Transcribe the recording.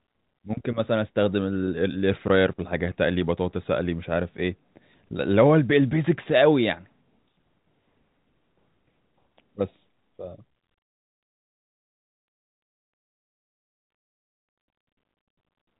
ممكن مثلا استخدم الاير فراير في الحاجه اقلي بطاطس اقلي مش عارف ايه ل- اللي هو الب- البيزكس قوي يعني بس